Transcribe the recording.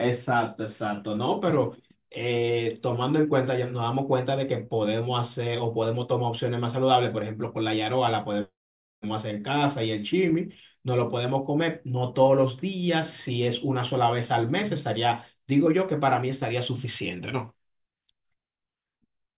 Exacto, exacto. No, pero eh, tomando en cuenta, ya nos damos cuenta de que podemos hacer o podemos tomar opciones más saludables, por ejemplo, con la yaroa, la podemos. hacer casa y el chimi, no lo podemos comer, no todos los días, si es una sola vez al mes, estaría, digo yo que para mí estaría suficiente, ¿no?